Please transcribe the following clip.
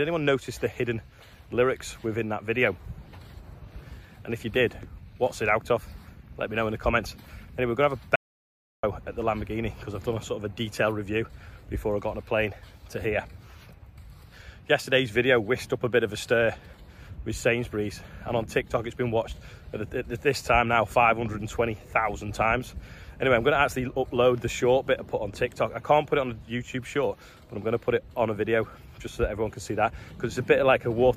anyone notice the hidden lyrics within that video? And if you did, what's it out of? Let me know in the comments. Anyway, we're gonna have a better tomorrow at the Lamborghini because I've done a sort of a detailed review before I got on a plane to here. Yesterday's video whisked up a bit of a stir with Sainsbury's. And on TikTok, it's been watched at this time now 520,000 times. Anyway, I'm going to actually upload the short bit I put on TikTok. I can't put it on a YouTube short, but I'm going to put it on a video just so that everyone can see that because it's a bit like a watered